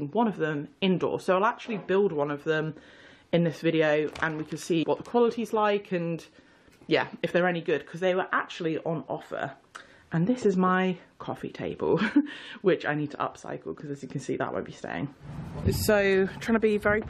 one of them indoor. So I'll actually build one of them in this video and we can see what the quality's like and yeah, if they're any good because they were actually on offer. And this is my coffee table, which I need to upcycle because as you can see, that won't be staying. So trying to be very